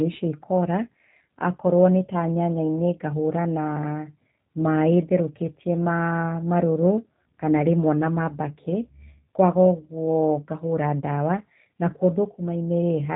icio ikora. Akorwo nĩ ta nyanya-inĩ ngahũra na maaĩ therũkĩtie ma marũrũ kana rĩmwe o na ma mbakĩ. Kwaga ũguo ngahũra ndawa. Nakuo thũkũma-inĩ rĩ,